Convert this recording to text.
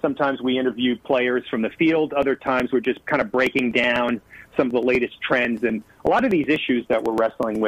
Sometimes we interview players from the field, other times we're just kind of breaking down some of the latest trends and a lot of these issues that we're wrestling with